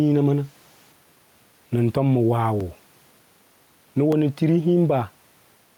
níína mana nən tom ma wawo nə wo nə tiri himbe